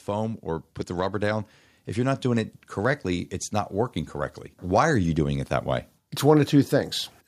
foam or put the rubber down, if you're not doing it correctly, it's not working correctly? Why are you doing it that way? It's one of two things.